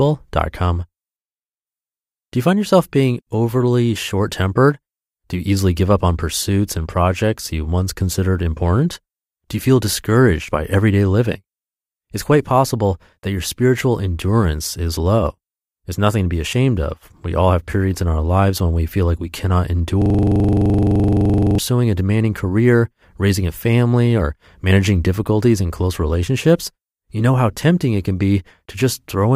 Do you find yourself being overly short tempered? Do you easily give up on pursuits and projects you once considered important? Do you feel discouraged by everyday living? It's quite possible that your spiritual endurance is low. It's nothing to be ashamed of. We all have periods in our lives when we feel like we cannot endure. pursuing a demanding career, raising a family, or managing difficulties in close relationships, you know how tempting it can be to just throw